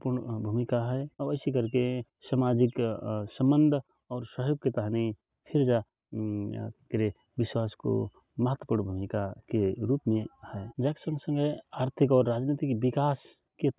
महत्वपूर्ण भूमिका हए और ऐसी करके सामाजिक संबन्ध और सहयोग के ताँहनि फिर जा केरे विश्वास को महत्वपूर्ण भूमिका के रूप में हए। जा के संग संगय आर्थिक और राजनीतिक विकास के